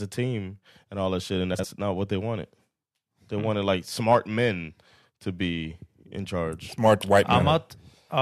a team and all that shit. And that's not what they wanted. They mm. wanted like smart men to be in charge. Smart white men. Amat, ja